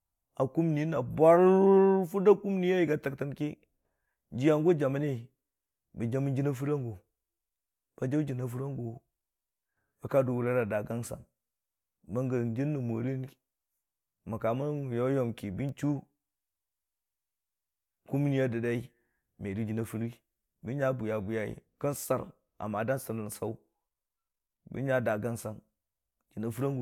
kumni hi a bʊr fur da kumni a yigi a təktəng ki jɨ hangʊ jaməni bə jamən jɨnii a furagʊ, ba jaʊ jɨnii a fura gʊ kə ka dʊ wʊrera da gang sang bəng gə n'jir rə mori mən ka mən yoyom ki bən chuu kumni a dədai me rə jɨniiya furi bən nya a bwiya bwiyəng kən sɨr a madan sɨr nən saʊ bə nya daa gangsang.